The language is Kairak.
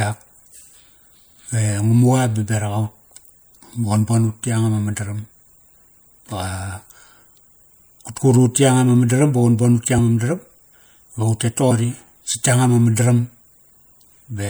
yak, e ngamuqa baberak aut. Ba qan bon ut ti yanga ma mandaram ba qa, qat kurut ti yanga ma madaram ba qan bon ut ti yanga ma madaram. Va utet toqori sat yanga ma madaram. Ve